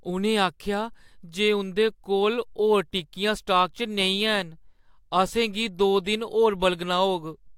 उʼनें आखेआ जे उंʼदे कोल होर टिक्कियां स्टॉक च नेईं हैन। असें दो दिन होर बलगना होग।